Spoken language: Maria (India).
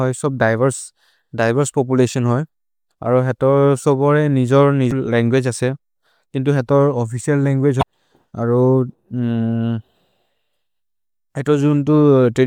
होये, सोब् diverse population होये। अरो हतर् सोबरे निजोर् निजोर् लन्गुअगे असे, केन्तु हतर् ओफ्फिचिअल् लन्गुअगे अरो हतर् जुन्तु